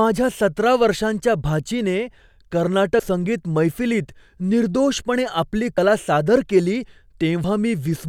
माझ्या सतरा वर्षांच्या भाचीने कर्नाटक संगीत मैफिलीत निर्दोषपणे आपली कला सादर केली तेव्हा मी